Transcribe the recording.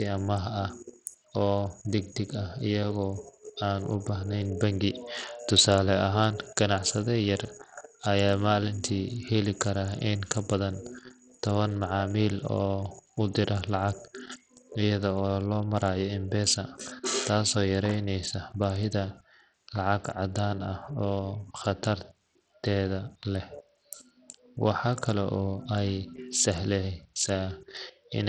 ammaan ah oo degdeg ah iyagoo aan u baahnayn bangi. Tusaale ahaan, ganacsade yar ayaa maalintii heli kara in ka badan toban macaamiil oo u dira lacag iyada oo loo marayo M-Pesa, taasoo yareyneysa baahida lacag caddaan ah oo khatarteeda leh. Waxaa kale oo ay u sahlaysaa